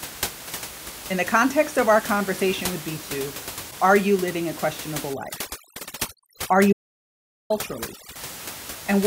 In the context of our conversation with Bitu, are you living a questionable life? Are you counterculturally? And